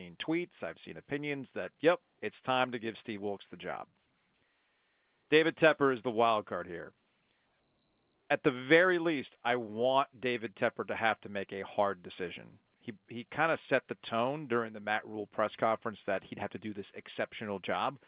seen tweets, I've seen opinions that, yep, it's time to give Steve Wilks the job. David Tepper is the wild card here. At the very least, I want David Tepper to have to make a hard decision he he kind of set the tone during the Matt Rhule press conference that he'd have to do this exceptional job.